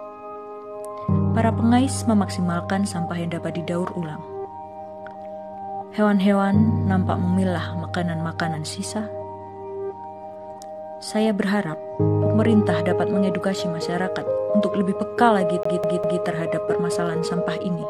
Para pengais memaksimalkan sampah yang dapat didaur ulang. Hewan-hewan nampak memilah makanan-makanan sisa saya berharap pemerintah dapat mengedukasi masyarakat untuk lebih peka lagi terhadap permasalahan sampah ini.